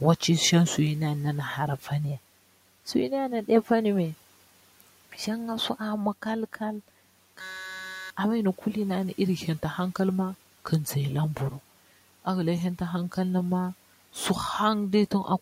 wacci nshang su ngini yarni dana hara panya, suyi niyani aɗe pan men nshanga su a mwa kalkal ama yini kulina ni iri thlanti hankal ma ki tsi laburu, a hila henta hankal ni ma su ɓang de ti a